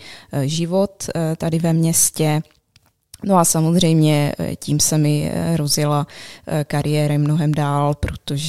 eh, život eh, tady ve městě. No a samozřejmě tím se mi rozjela kariéra mnohem dál, protože